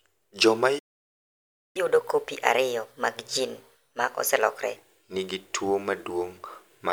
Joma yudo kopi ariyo mag jin ma oselokre, nigi tuwo maduong’